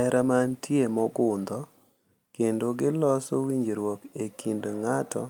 hera manitie mogundho kendo giloso winjruok e kind ng'ato